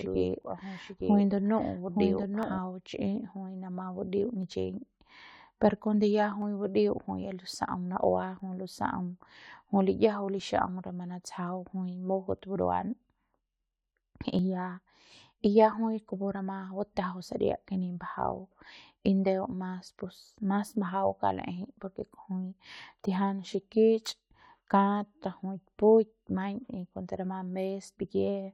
ngurui kua jui xiki jui ndunu'u ndudiut majau chi jui, jui nama badiut nichiñ pero cuando ya jui badiu jui ya lusa'aung na'ua jui ya lusa'aung jui liñajau lixa'aung ne manatsjau jui mujut buruan y ya y ya kupu jui rama batjau saria ke nip bajau y ndeu mas pus mas majau kauk la'ejei por ke kujui tijian xikich kat rajuik pu'uik y maiñ cuando rama mes pikie.